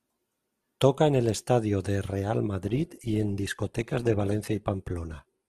Toca en el estadio de Real Madrid, y en discotecas de Valencia y Pamplona.